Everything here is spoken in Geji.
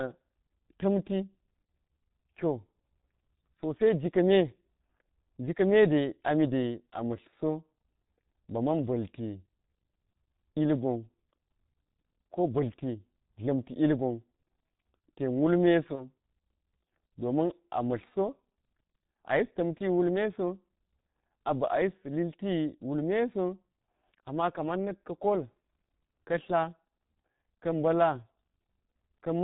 na̱ ta̱mti kyo so to sai ji ka̱ me ji ka̱ me de a mi de a mati so ba man ba̱lti ilgon ko ba̱lti dla̱mti ilgon ten wul me so domiu a ma̱lti so a yis ta̱mti wulme so abi a yis lilti wulme so ama kamau na̱ ka̱ kol, ka tla, ka̱ mba̱la, ka̱